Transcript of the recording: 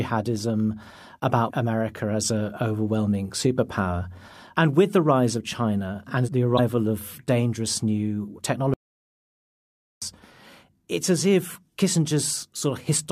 jihadism, about America as an overwhelming superpower. And with the rise of China and the arrival of dangerous new technologies it's as if Kissinger's sort of